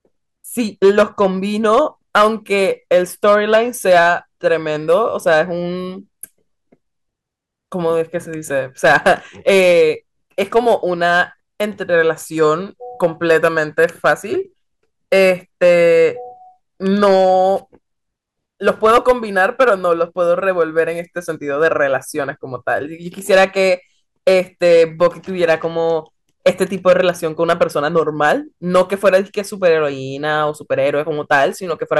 si los combino, aunque el storyline sea tremendo, o sea, es un ¿cómo es que se dice? O sea, eh, es como una entrerelación completamente fácil. Este, no, los puedo combinar, pero no los puedo revolver en este sentido de relaciones como tal. Yo quisiera que este Bucky tuviera como este tipo de relación con una persona normal, no que fuera el que superheroína o superhéroe como tal, sino que fuera